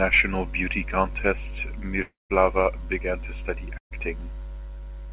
national beauty contest, Miroslava began to study acting.